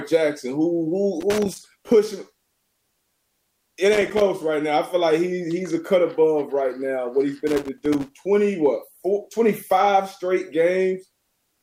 Jackson? Who who who's pushing it ain't close right now. I feel like he he's a cut above right now. What he's been able to do 20 what four, 25 straight games